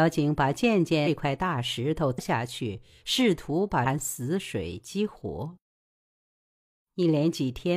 景把渐渐块大石头下去，试图把潭死水激活。一连几天。